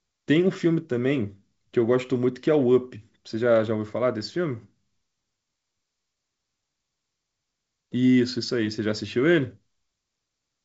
Tem um filme também que eu gosto muito que é o Up. Você já já ouviu falar desse filme? Isso, isso aí. Você já assistiu ele?